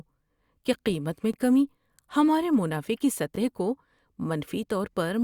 کہ قیمت میں کمی ہمارے منافع کی سطح کو منفی طور پر